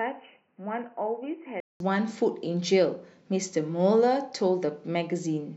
such one always has one foot in jail Mister Mueller told the magazine